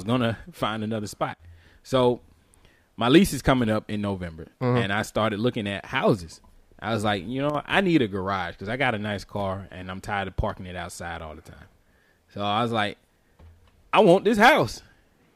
gonna find another spot. So my lease is coming up in November, mm-hmm. and I started looking at houses. I was like, you know, I need a garage because I got a nice car and I'm tired of parking it outside all the time. So I was like, I want this house,